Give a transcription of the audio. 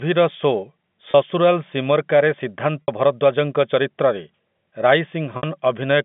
ଟିଭିର ଶୋ 'ସସୁରାଲ୍ ସିମର୍ କା'ରେ ସିଦ୍ଧାନ୍ତ ଭରଦ୍ୱାଜଙ୍କ ଚରିତ୍ରରେ ରାଇସିଂହନ୍ ଅଭିନୟ